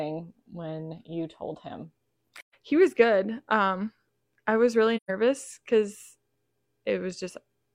when you told him? He was good. Um, I was really nervous because it was just